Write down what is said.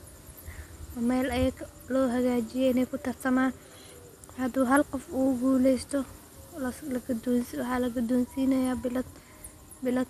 meel loo hagaajiye in aay ku tartamaan ,haduu hal qof uu guleesto waxaa lagudoon sinaaya bilad